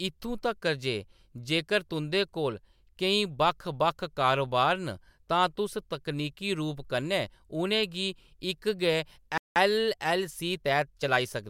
इत्थूं तक्कर जे जेकर तुंʼदे कोल केईं बक्ख-बक्ख कारोबार न, तां तुस तकनीकी रूप कन्नै उʼनेंगी इक गै एल. एल. सी. तैह्‌‌‌त चलाई सकदे